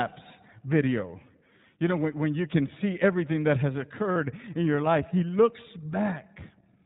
lapse video. You know, when, when you can see everything that has occurred in your life, he looks back